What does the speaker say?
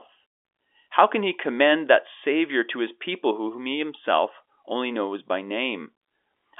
How can he commend that Savior to his people whom he himself only knows by name?